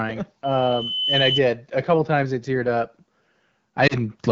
crying, um, and I did. A couple times I teared up. I didn't